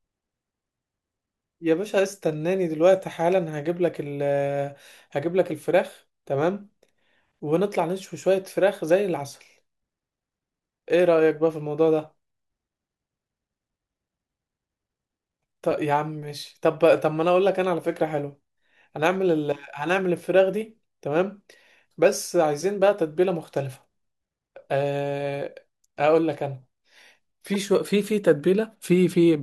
يا باشا استناني دلوقتي حالا هجيب لك ال هجيب لك الفراخ تمام ونطلع نشوي شوية فراخ زي العسل ايه رأيك بقى في الموضوع ده طب يا عم ماشي طب طب ما انا اقول لك انا على فكرة حلوة هنعمل ال... هنعمل الفراخ دي تمام بس عايزين بقى تتبيلة مختلفة أه... اقول لك انا في شو... في في تتبيلة في في